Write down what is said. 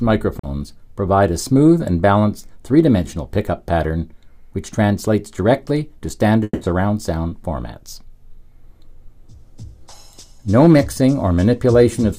microphones provide a smooth and balanced three-dimensional pickup pattern which translates directly to standard surround sound formats. No mixing or manipulation of